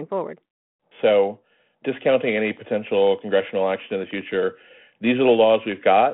forward? So, discounting any potential congressional action in the future, these are the laws we've got,